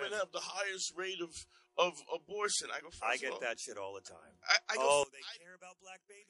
win. have the highest rate of of abortion. I go. I get all, that shit all the time. I, I go, oh, they I, care about black babies